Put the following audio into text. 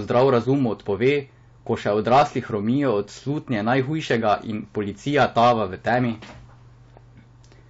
zdrav razum odpove, ko še odrasli hromijo od slutnje najhujšega, in policija tava v temi?